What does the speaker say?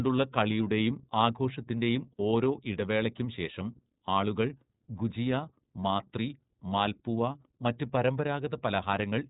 കൊണ്ടുള്ള കളിയുടെയും ആഘോഷത്തിന്റെയും ഓരോ ഇടവേളക്കും ശേഷം ആളുകൾ ഗുജിയ, മാത്രി, മാൽപുവ, മറ്റ് പരമ്പരാഗത പലഹാരങ്ങൾ